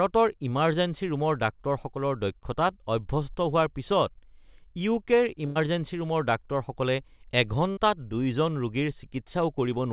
ভাৰতৰ ইমাৰজেঞ্চী ৰুমৰ ডাক্তৰসকলৰ দক্ষতাত অভ্যস্ত হোৱাৰ পিছত, ইউ.কে.-ৰ ইমাৰজেঞ্চী ৰুমৰ ডাক্তৰসকলে এঘণ্টাত ২ জন ৰোগীৰ চিকিৎসাও কৰিব